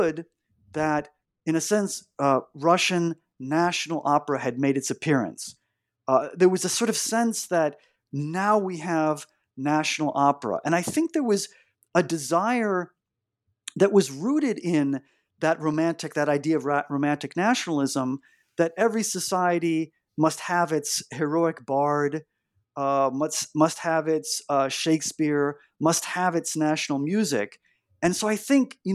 that, in a sense, uh, Russian national opera had made its appearance uh, there was a sort of sense that now we have national opera. And I think there was a desire that was rooted in that romantic, that idea of ra- romantic nationalism, that every society must have its heroic bard, uh, must must have its uh, Shakespeare, must have its national music, and so I think you